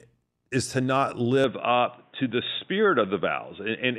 is to not live up to the spirit of the vows, and